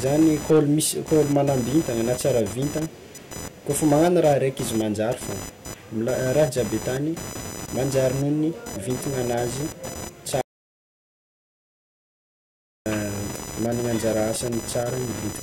igny koa mis- koa olo magnambitagna na tsara vintany kôfa magnagno raha araika izy manjary fôgna, mil- raha jiaby ataony manjary noho ny vintananazy tsara magnana anjara asany tsara ny vintana